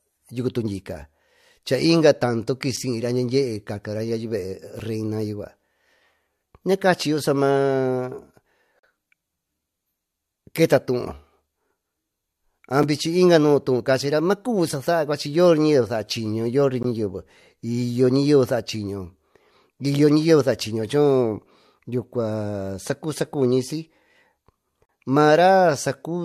yucutu dyica cha inga tanto kisi siyra dyadyee cacara yuvee reina yucua nacachiyúi sama keta tuú a bychy caachira inga nú tuú maketatuu cuachi yoriña yeve sa saa chiño y yo ñayeve sa